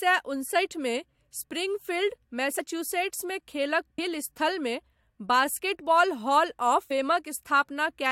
सए उनसठिमे, स्प्रिंगफील्ड, मैसाचुसेट्समे खेलक पहिल स्थलमे बास्केटबॉल हॉल ऑफ फेमक स्थापना कयल